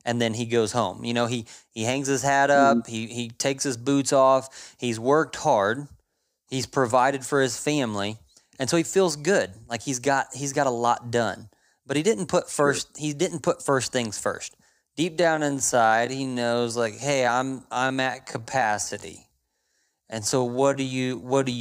and then he goes home. You know, he he hangs his hat up, mm-hmm. he he takes his boots off, he's worked hard, He's provided for his family, and so he feels good. Like he's got he's got a lot done. But he didn't put first he didn't put first things first. Deep down inside, he knows like, hey, I'm I'm at capacity. And so what do you what do